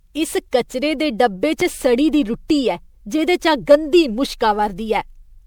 इस कचरे दे डब्बे च सड़ी दी रुट्टी ऐ जेह्‌दे चा गंदी मुश्क आवा'रदी ऐ।